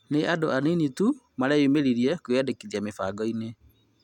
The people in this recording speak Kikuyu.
Nĩ andũ anini tu mareyũmĩririe kwĩyandĩkithia mĩbangoinĩ